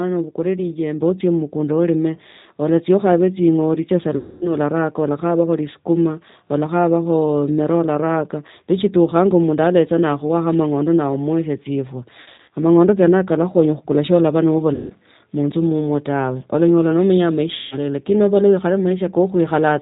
ubukule lijembe aachie khumukunda khulima olachia ukhabe chingoli chia salasini urake, ulkhabakho khusukuma, ulakhabakho miroa ularaka neshitukhanga muitala ne akhuwakho mang’onda nawe omuesia chifwa. Amang’onda kene yako kalakhukenya khukula shia olaba nobule munzu mumo tawe olanyola nomenye maisha amalayi lakini nobola umenyen maisha ka khuikhalacha